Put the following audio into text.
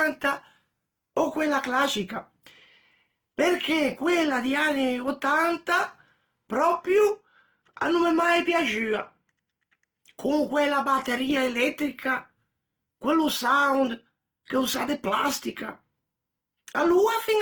ò quella clascica, perché quella di anni '80 pròpio a no m'é mai piaxua, con quella batteria elettrica, quello sound che o sa de plastica. Aloa fiña